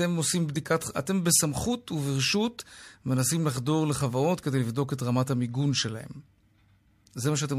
אתם עושים בדיקת, אתם בסמכות וברשות מנסים לחדור לחברות כדי לבדוק את רמת המיגון שלהם. זה מה שאתם